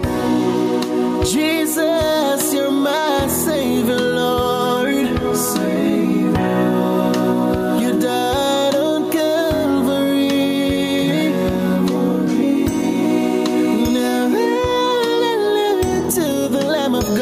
Jesus, you're my savior.